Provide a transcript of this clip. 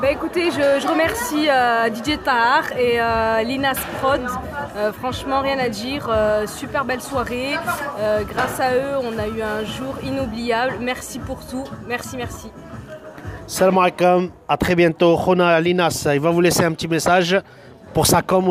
bah écoutez, je, remercie euh, Tahar et euh, Linas Prod. Euh, franchement, rien à dire. super belle soirée. grâce à eux, on a eu un jour inoubliable. Merci pour tout. Merci, merci. Salam alaikum. À très bientôt. Khona Linas, il va vous laisser un petit message pour sa com